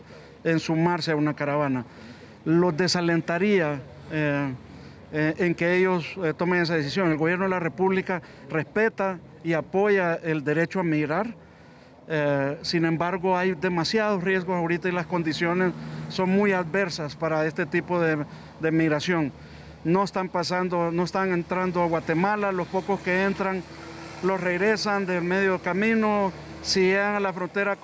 en sumarse a una caravana. Los desalentaría eh, eh, en que ellos eh, tomen esa decisión. El gobierno de la República respeta y apoya el derecho a migrar. sin embargo, hay demasiados riesgos ahorita y las condiciones son muy adversas para este tipo de, de migración. No están pasando, no están entrando a Guatemala, los pocos que entran los regresan del medio camino, si llegan a la frontera